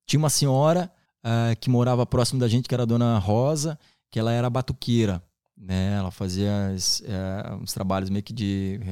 Tinha uma senhora uh, que morava próximo da gente, que era a dona Rosa, que ela era batuqueira, né? Ela fazia as, eh, uns trabalhos meio que de